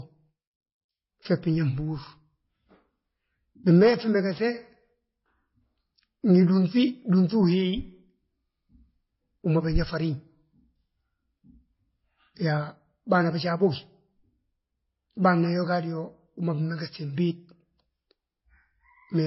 fee binyaa fmbúur. Bimegesfi megese, ngi dúnŧi, dúnŧi uhiiy, wi ma binyaa farin, yaa bân bijaa bógi, bâna yo gaadi yo, wi ma binmegesti mbiid. mee